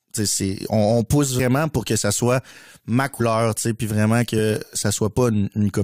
on, on, pousse vraiment pour que ça soit ma couleur, tu sais, puis vraiment que ça soit pas une,